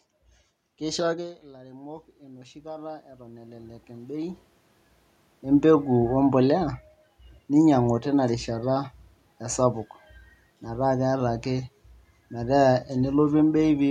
Kisho ake ilairemok enoshi kata eton elelek embei e embeku ashu embolea ninyiang'u tina rishata esapuk metaa keeta ake, metaa enelotu embei pee